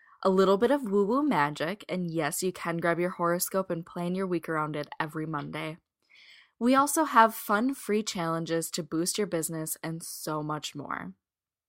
a little bit of woo woo magic, and yes, you can grab your horoscope and plan your week around it every Monday. We also have fun free challenges to boost your business and so much more.